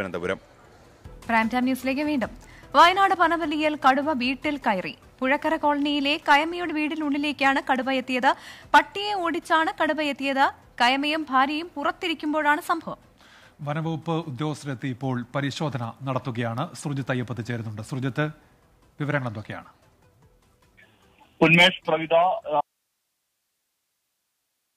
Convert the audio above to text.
Thiruvananthapuram prime time ന്യൂസിലേക്ക് വീണ്ടും വയനാട് പനവല്ലിയിൽ കടുവ വീട്ടിൽ കയറി പുഴക്കര കോളനിയിലെ കയമയുടെ വീടിനുള്ളിലേക്കാണ് കടുവ എത്തിയത് പട്ടിയെ ഓടിച്ചാണ് കടുവ എത്തിയത് കയമയും ഭാര്യയും പുറത്തിരിക്കുമ്പോഴാണ് സംഭവം വനവകുപ്പ് ഉദ്യോഗസ്ഥരെത്തി ഇപ്പോൾ പരിശോധന നടത്തുകയാണ് സുർജിത്ത് അയ്യപ്പത്ത് ചേരുന്നുണ്ട് സുർജിത്ത് വിവരങ്ങൾ എന്തൊക്കെയാണ് ഉന്മേഷ് പ്രവിത സംഭവം